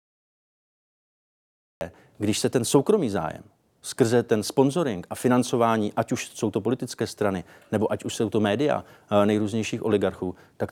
děje, když se ten soukromý zájem skrze ten sponsoring a financování, ať už jsou to politické strany, nebo ať už jsou to média eh, nejrůznějších oligarchů, tak